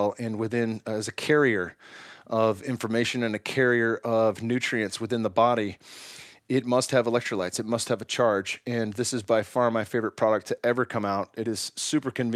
and within uh, as a carrier of information and a carrier of nutrients within the body, it must have electrolytes. It must have a charge. And this is by far my favorite product to ever come out. It is super convenient.